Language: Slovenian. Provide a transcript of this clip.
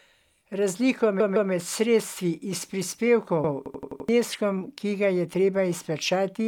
Razliko med sredstvi iz prispevkov zneskom, ki ga je treba izplačati,